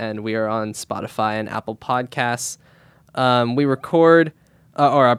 and we are on Spotify and Apple Podcasts. Um, we record, uh, or our